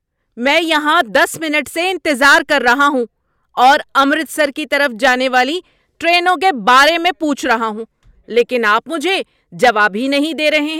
میں یہاں دس منٹ سے انتظار کر رہا ہوں اور امرتسر کی طرف جانے والی ٹرینوں کے بارے میں پوچھ رہا ہوں لیکن آپ مجھے جواب ہی نہیں دے رہے